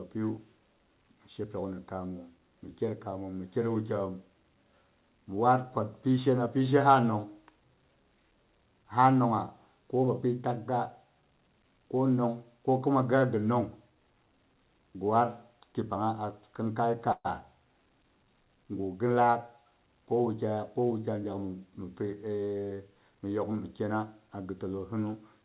bapiyu mhi she piyok ni kammom mi kyaat kamom mi kyaat wukyaiyom mi wad kwa pishe, pishe ha nong ha nong ha ko bapi tak ga ko nong ko kuma ga ghi nong ghi wad ki pangha a khinkai kaah gu ghi lak ko wukyaiyak ko wukyai gyak mi pi yok mi kena a ghitillosinmu